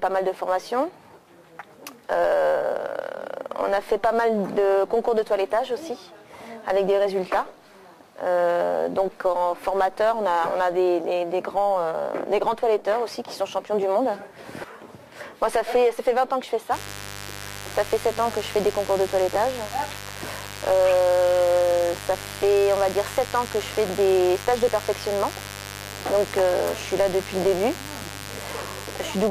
pas mal de formations. on a fait pas mal de concours de toilettage aussi, avec des résultats. Euh, donc en formateur, on a, des, euh, des, grands, toiletteurs aussi qui sont champions du monde. Moi, ça fait, ça fait 20 ans que je fais ça. Ça fait 7 ans que je fais des concours de toilettage. Euh, ça fait, on va dire, 7 ans que je fais des stages de perfectionnement. Donc je suis là depuis le début. Je suis double